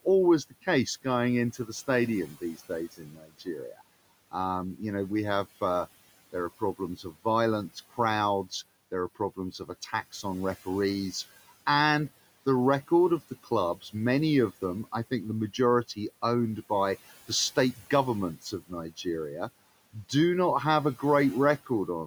always the case going into the stadium these days in Nigeria. Um, you know, we have. Uh, there are problems of violence, crowds. There are problems of attacks on referees and the record of the clubs, many of them, I think the majority owned by the state governments of Nigeria, do not have a great record on